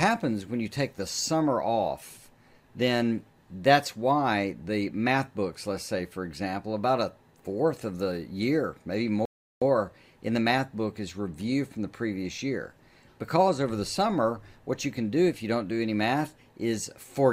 happens when you take the summer off, then that's why the math books, let's say, for example, about a fourth of the year, maybe more, in the math book is review from the previous year. Because over the summer, what you can do if you don't do any math is